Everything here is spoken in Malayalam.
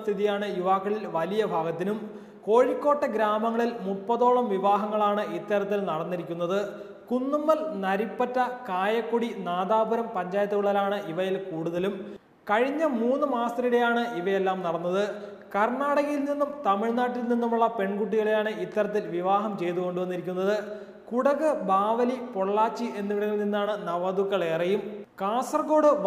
സ്ഥിതിയാണ് യുവാക്കളിൽ വലിയ ഭാഗത്തിനും കോഴിക്കോട്ടെ ഗ്രാമങ്ങളിൽ മുപ്പതോളം വിവാഹങ്ങളാണ് ഇത്തരത്തിൽ നടന്നിരിക്കുന്നത് കുന്നുമ്മൽ നരിപ്പറ്റ കായക്കുടി നാദാപുരം പഞ്ചായത്തുകളിലാണ് ഇവയിൽ കൂടുതലും കഴിഞ്ഞ മൂന്ന് മാസത്തിനിടെയാണ് ഇവയെല്ലാം നടന്നത് കർണാടകയിൽ നിന്നും തമിഴ്നാട്ടിൽ നിന്നുമുള്ള പെൺകുട്ടികളെയാണ് ഇത്തരത്തിൽ വിവാഹം ചെയ്തു കൊണ്ടുവന്നിരിക്കുന്നത് കുടക് ബാവലി പൊള്ളാച്ചി എന്നിവിടങ്ങളിൽ നിന്നാണ് നവതുക്കൾ ഏറെയും കാസർഗോഡ്